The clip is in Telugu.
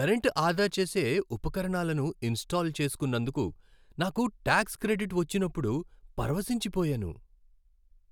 కరెంటు ఆదా చేసే ఉపకరణాలను ఇన్స్టాల్ చేసుకున్నందుకు నాకు ట్యాక్స్ క్రెడిట్ వచ్చినప్పుడు పరవశించిపోయాను.